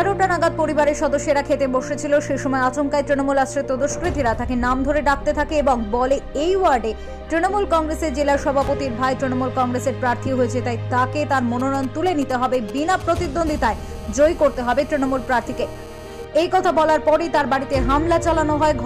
এগারোটা নাগাদ পরিবারের সদস্যেরা খেতে বসেছিল সে সময় আচমকায় তৃণমূল আশ্রিত দুষ্কৃতীরা তাকে নাম ধরে ডাকতে থাকে এবং বলে এই ওয়ার্ডে তৃণমূল কংগ্রেসের জেলা সভাপতির ভাই তৃণমূল কংগ্রেসের প্রার্থী হয়েছে তাই তাকে তার মনোনয়ন তুলে নিতে হবে বিনা প্রতিদ্বন্দ্বিতায় জয়ী করতে হবে তৃণমূল প্রার্থীকে এই কথা বলার পরেই তার বাড়িতে হামলা চালানো হয়